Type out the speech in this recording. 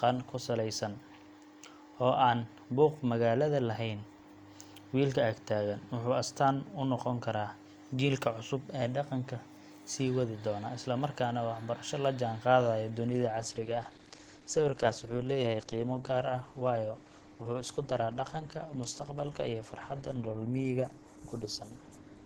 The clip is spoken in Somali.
dhaqan ku saleysan, oo aan buuq magaalada lahayn. Wiilka ag taagan wuxuu astaan u noqon karaa jiilkii cusub ee dhaqanka sii wadi doona, isla markaana waxbarasho la jaanqaadaya dunida casriga ah. Sawirkaas wuxuu leeyahay qiimo gaar ah, waayo wuxuu isku daraa dhaqanka, mustaqbalka iyo farxadda nolol miyiga ku dhisan.